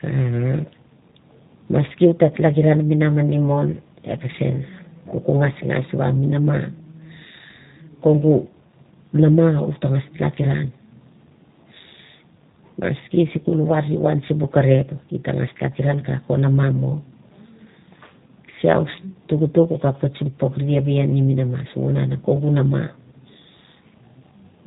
Maski u ta talakinan mi namani mon e kesna u ko ngasingasi va mi nama kongu nama u ta ngas talakinan maski isikul varirion ian sibu kereto i ta ngas tlakinan ka ko nama amo siau stuktuk u kap oti sin pok rivie ne mi nama sunan kongu nama